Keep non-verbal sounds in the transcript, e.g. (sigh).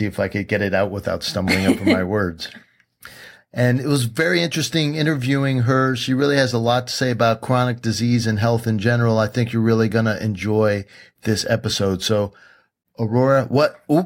if I could get it out without stumbling over my (laughs) words. And it was very interesting interviewing her. She really has a lot to say about chronic disease and health in general. I think you're really going to enjoy this episode. So, Aurora, what?